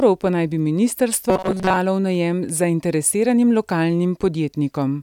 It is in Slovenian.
pa naj bi ministrstvo oddalo v najem zainteresiranim lokalnim podjetnikom.